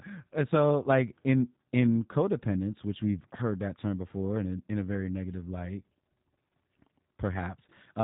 Uh, so like in in codependence, which we've heard that term before, and in, in a very negative light, perhaps,